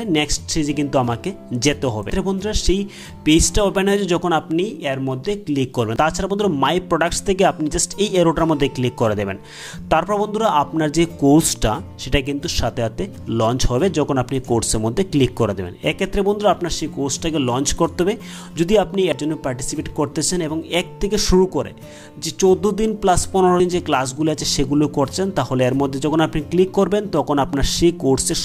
next সিজে কিন্তু আমাকে যেতে হবে বন্ধুরা সেই পেজটা ওপেন হয়েছে যখন আপনি এর মধ্যে ক্লিক করবেন তাছাড়া বন্ধুরা মাই প্রোডাক্টস থেকে আপনি জাস্ট এই এরোটার মধ্যে ক্লিক করে দেবেন তারপর বন্ধুরা আপনার যে কোর্সটা সেটা কিন্তু সাথে সাথে লঞ্চ হবে যখন আপনি কোর্সের মধ্যে ক্লিক করে দেবেন এক্ষেত্রে বন্ধুরা আপনার সেই কোর্সটাকে লঞ্চ করতে হবে যদি আপনি জন্য পার্টিসিপেট করতেছেন এবং এক থেকে শুরু করে যে চোদ্দো দিন প্লাস পনেরো দিন যে ক্লাসগুলো আছে সেগুলো করছেন তাহলে এর মধ্যে যখন আপনি ক্লিক করবেন তখন তখন আপনার সেই কোর্সের